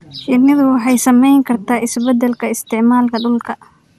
Shinnidu waxay saamayn kartaa isbeddelka isticmaalka dhulka.